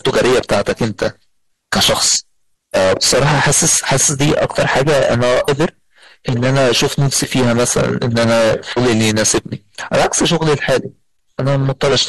التجاريه بتاعتك انت كشخص فبصراحه حاسس حاسس دي اكتر حاجه انا قادر ان انا اشوف نفسي فيها مثلا ان انا الشغل اللي يناسبني على عكس شغلي الحالي انا مضطر اشتغل